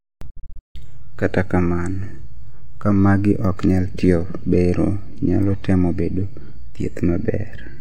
Kata kamano ka magi ok nyal tiyo bero nyalo temo bedo thieth maber